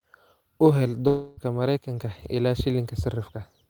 u hel dollarka Maraykanka ilaa shilinka sarifka